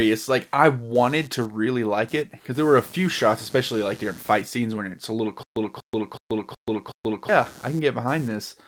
it's like i wanted to really like it because there were a few shots especially like during fight scenes when it's a little yeah i can get behind this